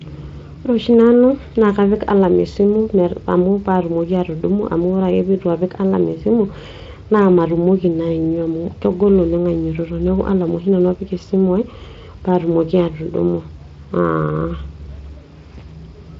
ore oshi nanu naa kapik alam esimu paa tumoki atudumu amu ore ake pee tuapik alam esimu naa matumoki naa anyio amu kegol oleng', neeku alam oshi nanu apik esimu.